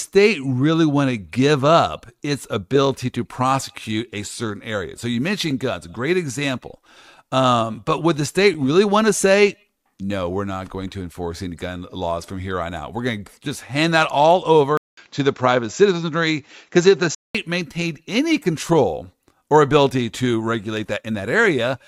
state really want to give up its ability to prosecute a certain area? So you mentioned guns, great example. Um, but would the state really want to say no, we're not going to enforce any gun laws from here on out. We're going to just hand that all over to the private citizenry because if the state maintained any control or ability to regulate that in that area,